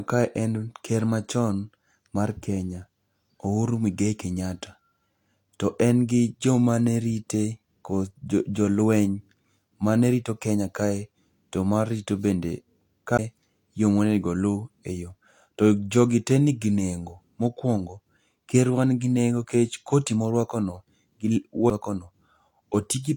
kae en ker machon mar Kenya, Uhuru Muigai Kenyatta, to en gi joma nerite kod jolweny manerito Kenya kae, to marito bende yo monego oluw e yo. To jogi te nigi nengo. Mokwongo, ker wa nigi nengo nikech koti morwakono gi wuoche morwakono, oti gi